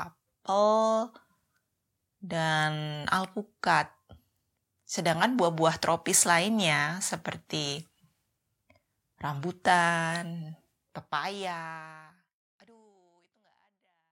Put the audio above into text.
apel, dan alpukat. Sedangkan buah-buah tropis lainnya seperti rambutan, pepaya, aduh itu nggak ada.